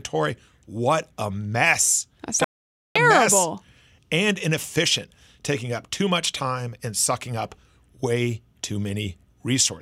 inventory. What a mess. That sounds terrible. like a mess? And inefficient, taking up too much time and sucking up way too many resources.